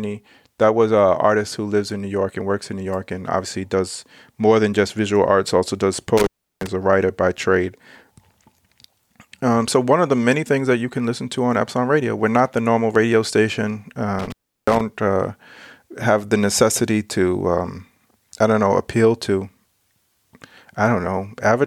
many. That was an artist who lives in New York and works in New York, and obviously does more than just visual arts. Also does poetry is a writer by trade. Um, so one of the many things that you can listen to on Epsilon Radio, we're not the normal radio station. Um, don't uh, have the necessity to, um, I don't know, appeal to, I don't know,